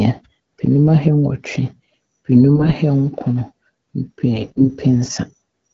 mpenu ahanson, mpenu ahennwɔtwe, mpenu ahenkron, mpensa